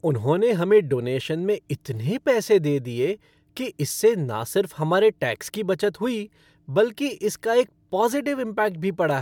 उन्होंने हमें डोनेशन में इतने पैसे दे दिए कि इससे ना सिर्फ हमारे टैक्स की बचत हुई, बल्कि इसका एक पॉजिटिव इम्पैक्ट भी पड़ा